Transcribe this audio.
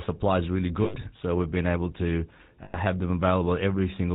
supply is really good, so we've been able to have them available at every single